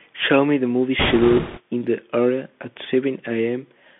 show me the movie schedule in the area at seven AM